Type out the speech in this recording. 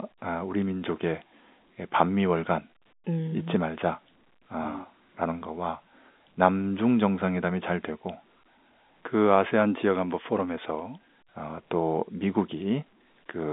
아, 우리 민족의 예, 반미월간 음. 잊지 말자라는 아, 음. 거와 남중 정상회담이 잘 되고 그 아세안 지역 안보 포럼에서 어, 또 미국이 그